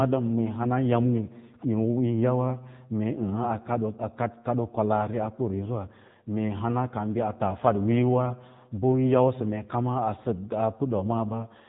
dəm mee hana ya’mni mee yin yauwa mee hana ən kadoo a kad kadoo kwalaari a put riisiwa mee hana kai bi a tas fadoo wiiyo wa bə yin yausə mee kama a sək ngaa a puutwanaaɓa